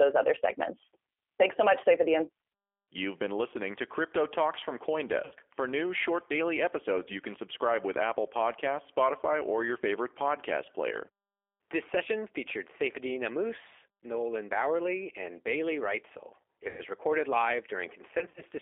those other segments. Thanks so much, Saifedean. You've been listening to Crypto Talks from Coindesk. For new short daily episodes, you can subscribe with Apple Podcasts, Spotify, or your favorite podcast player. This session featured Saifedean Ammous, Nolan Bauerle, and Bailey Reutzel. It was recorded live during Consensus